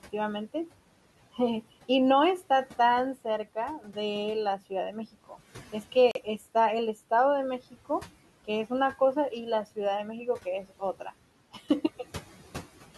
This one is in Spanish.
efectivamente, y no está tan cerca de la Ciudad de México, es que está el Estado de México, que es una cosa, y la Ciudad de México, que es otra.